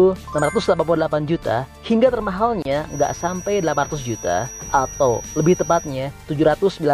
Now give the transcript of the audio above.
688 juta hingga termahalnya nggak sampai 800 juta atau lebih tepatnya 799